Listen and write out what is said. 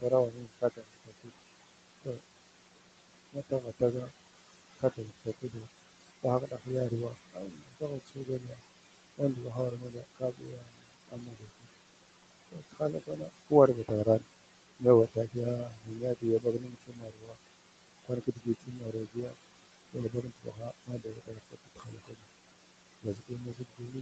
kwara amudi kal tagak tag nud toh, ma tagha taga ka fugak tag nuda ɗahak ɗahag yaruwa a ndukwahi chuhurganiya ma ndukwaha awwa muda ka ɓa a a magay kuud to tihala kwana ku war bad ghiran maiwa takiya menya digi aɓag ningi tsim marawa kwan ki digit tsim marambiya ɓaga bag ndakwaha ma thai wa tagar tag knud tihala kwzno ba ʒakiyamu zig duniya bi thabi